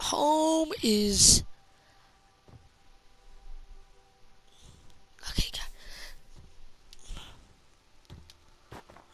home is. Okay, God.